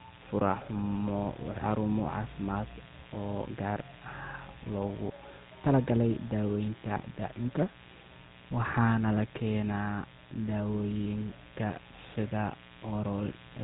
la furaa xarumo caafimaad oo gaar ah oo loogu talagalay daawaynta daacuunka, waxaana la keenaa dawooyinka sida oral